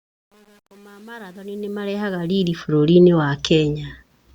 Mathako ma marathoni nĩ marehaga riri bũrũri-inĩ wa Kenya.